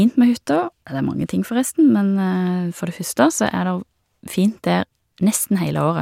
fint med hytta, ja, det er mange ting, forresten, men for det første så er der fint der nesten heile året.